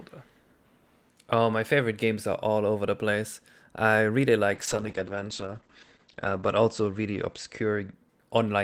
Zelda? Oh, my favorite games are all over the place. I really like Sonic Adventure, uh, but also really obscure online